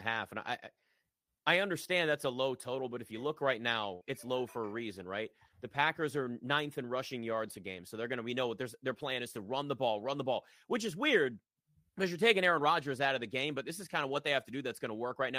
half. And I, I understand that's a low total, but if you look right now, it's low for a reason, right? The Packers are ninth in rushing yards a game, so they're going to we know what their their plan is to run the ball, run the ball, which is weird because you're taking Aaron Rodgers out of the game, but this is kind of what they have to do that's going to work right